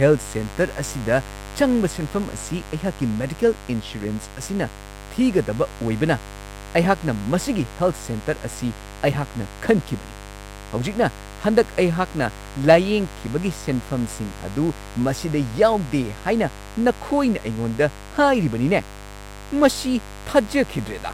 Health centre ꯑꯁꯤꯗ ꯆꯪꯕ ꯁꯦꯟꯐꯝ ꯑꯁꯤ ꯑꯩꯍꯥꯛꯀꯤ ꯃꯦꯗꯤꯀꯦꯜ ꯏꯟꯁꯨꯔꯦꯟꯁ ꯑꯁꯤꯅ ꯊꯤꯒꯗꯕ ꯑꯣꯏꯕꯅ ꯑꯩꯍꯥꯛꯅ ꯃꯁꯤꯒꯤ ꯍꯦꯜꯊ ꯁꯦꯟꯇꯔ ꯑꯁꯤ ꯑꯈꯟꯅꯅ ꯈꯟꯈꯤꯕꯅꯤ ꯫ ꯍꯧꯖꯤꯛꯅ ꯍꯟꯗꯛ ꯑꯩꯍꯥꯛꯅ ꯂꯥꯢꯌꯦꯡꯈꯤꯕꯒꯤ ꯁꯦꯟꯐꯝꯁꯤꯡ ꯑꯗꯨ ꯃꯁꯤꯗ ꯌꯥꯎꯗꯦ ꯍꯥꯏꯅ ꯅꯈꯣꯏꯅ ꯑꯩꯉꯣꯟꯗ ꯍꯥꯏꯔꯤꯕꯅꯤꯅꯦ ? ꯃꯁꯤ ꯊꯥꯖꯈꯤꯗ꯭ꯔꯦꯗꯥ